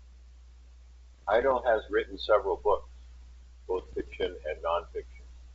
Idle has written several books, both fiction and non-fiction.